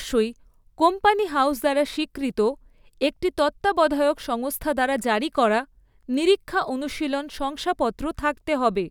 অবশ্যই company house দ্বারা স্বীকৃত একটি তত্ত্বাবধায়ক সংস্থা দ্বারা জারি করা নিরীক্ষা অনুশীলন শংসাপত্র থাকতে হবে।